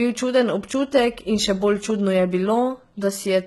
bil čuden občutek in še bolj čudno je bilo, da si je